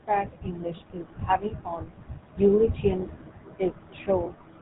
impact English is having on Ulithian is through